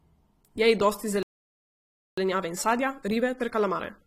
Jej dosti zelenjave in sadja, ribe ter kalamare.